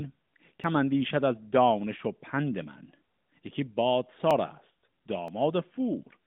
کم اندیشد از دانش و پند من یکی بادسار است داماد فور